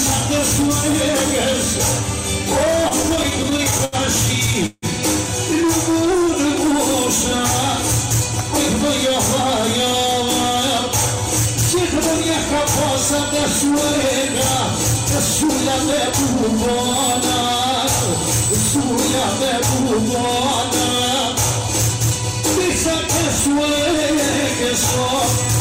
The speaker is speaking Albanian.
sa Oh, pojtë me ka shien Nuk mu në poshtë Pojtë me jo hajo Shikë më një ka posa të suega Të bubona bubona buona po Ti sa che suele so